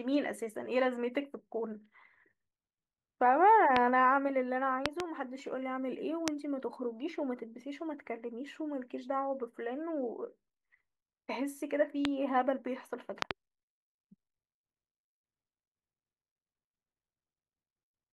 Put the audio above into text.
مين اساسا ايه لازمتك في الكون فاهمه انا اعمل اللي انا عايزه ومحدش يقول لي اعمل ايه وانت ما تخرجيش وما تلبسيش وما تكلميش ومالكيش دعوه بفلان وتحسي كده في هبل بيحصل فجاه